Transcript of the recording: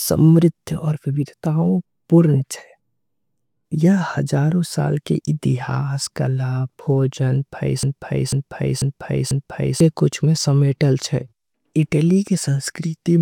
समृद्ध आऊ विविधता पूर्ण हैवे छीये। यहां हजारों साल के इतिहास, कला, भोजन फैशन। कुछ में सम्मिलित रहले इटली के संस्कृति